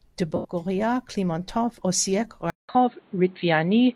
de Bogoria, Klimontów, Osiek, Raków, Rytwiany,